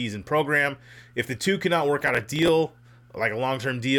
program. If the two cannot work out a deal, like a long term